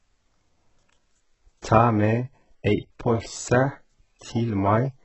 Ta med ei pølse til meg